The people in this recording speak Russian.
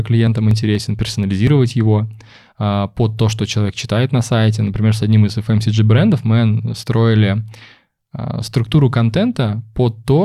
клиентам интересен, персонализировать его а, под то, что человек читает на сайте. Например, с одним из FMCG брендов мы строили Э, структуру контента под то,